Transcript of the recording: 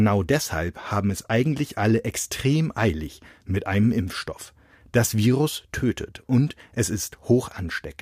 Genau deshalb haben es eigentlich alle extrem eilig mit einem Impfstoff. Das Virus tötet und es ist hoch ansteckend.